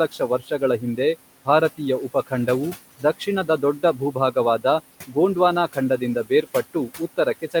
ವರ್ಷಗಳ ಹಿಂದೆ, ಭಾರತೀಯ ಉಪಖಂಡವು ದಕ್ಷಿಣದ ದೊಡ್ಡ ಭೂಭಾಗವಾದ ಗೋಂಡ್ವಾನಾಖಂಡದಿಂದ ಬೇರ್ಪಟ್ಟು ಉತ್ತರಕ್ಕೆ ಚಲಿಸಿತು.